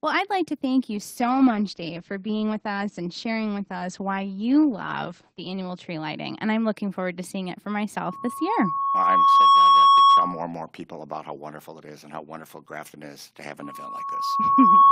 Well, I'd like to thank you so much, Dave, for being with us and sharing with us why you love the annual tree lighting. And I'm looking forward to seeing it for myself this year. Well, I'm so glad that I could tell more and more people about how wonderful it is and how wonderful Grafton is to have an event like this.